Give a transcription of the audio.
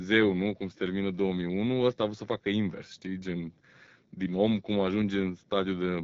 zeu, nu? Cum se termină 2001, ăsta a vrut să facă invers, știi? Gen, din om cum ajunge în stadiu de